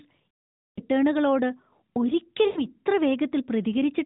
റിട്ടേണുകളോട് ഒരിക്കലും ഇത്ര വേഗത്തിൽ പ്രതികരിച്ചിട്ടില്ല.